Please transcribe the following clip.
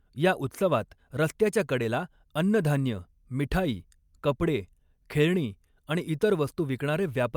या उत्सवात रस्त्याच्या कडेला अन्नधान्य, मिठाई, कपडे, खेळणी आणि इतर वस्तू विकणारे व्यापारी